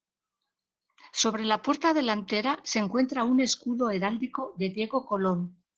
Sobre la puerta delantera se encuentra un escudo heráldico de Diego Colón.